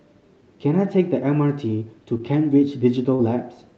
can I take the M R T to Kent Ridge Digital Labs